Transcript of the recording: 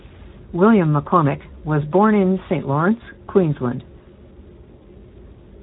William McCormack was born in St Lawrence, Queensland.